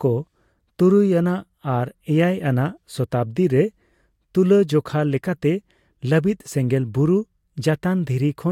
ᱛᱩᱨᱩᱭ ᱟᱱᱟᱜ ᱟᱨ ᱮᱭᱟᱭ ᱟᱱᱟᱜ ᱥᱚᱛᱟᱵᱽᱫᱤ ᱨᱮ ᱛᱩᱞᱟᱹᱡᱚᱠᱷᱟ ᱞᱮᱠᱟᱛᱮ ᱞᱟᱹᱵᱤᱫ ᱥᱮᱸᱜᱮᱞ ᱵᱩᱨᱩ ᱡᱟᱹᱛᱟᱱ ᱫᱷᱤᱨᱤ ᱠᱷᱚᱱ